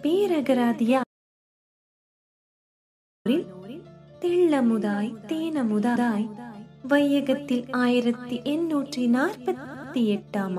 பேரகராதியாய் தெள்ளமுதாய் தேனமுதாய் வையகத்தில் ஆயிரத்தி எண்ணூற்றி நாற்பத்தி எட்டாம்